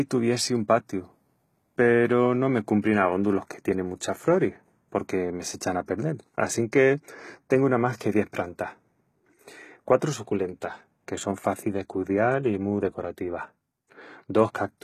i tuviessi un patiu... peru no me cumprin abondu los que tienin muchas froris porque me s'echan a perdel, assinque tengu namás que dies prantas: quatru suculentas, que son facis de cudial i mu decorativas; dos cactus,